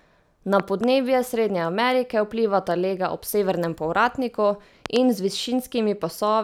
Na podnebje Srednje Amerike vplivata lega ob severnem povratniku in z višinskimi pasovi